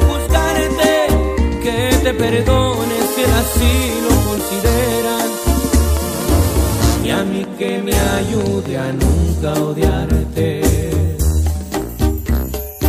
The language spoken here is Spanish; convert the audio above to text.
juzgarte. Que te perdones si así lo considero y a mí que me ayude a nunca odiarte.